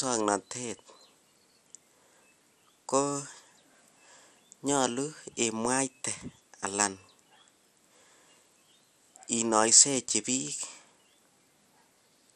muswoknotet ko nyolu imwaite alan inoisechi biik